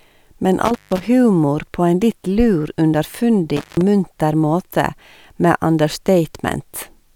Men humor på ein litt lur, underfundig munter måte, med understatement.